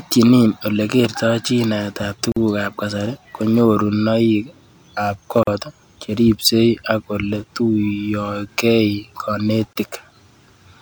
itchini ole kertoi chii , naet ab tuguk ab kasari, kanyorunoik ab kot , cheripsei ak ole tuyokei kanetik